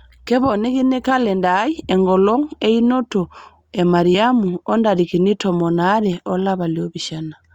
keponikini kalenda aai enkolong einoto e mariamu o ntarikini tomon aare olapa li opishana